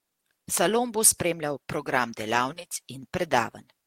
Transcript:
Salon bo spremljal program delavnic in predavanj.